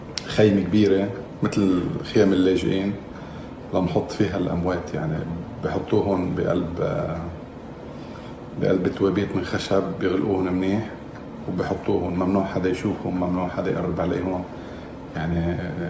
خيمه كبيره مثل خيام اللاجئين لنحط فيها الاموات يعني بحطوهم بقلب بقلب توابيت من خشب بيغلقوهم منيح وبحطوهم ممنوع حدا يشوفهم ممنوع حدا يقرب عليهم يعني